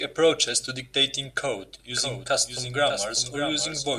approaches to dictating code: using custom grammars or using